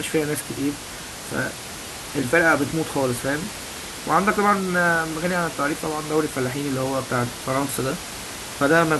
فيها ناس كتير فالفرقه بتموت خالص فاهم وعندك طبعا آه، غني عن التعريف طبعا دوري الفلاحين اللي هو بتاع فرنسا ده فده ما